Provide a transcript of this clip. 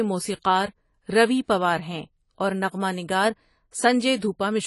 موسیقار روی پوار ہیں اور نغمہ نگار سنجے دھوپا